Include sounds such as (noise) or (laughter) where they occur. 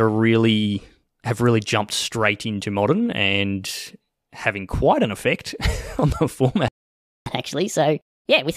are really have really jumped straight into modern and having quite an effect (laughs) on the format, actually. So, yeah, we thought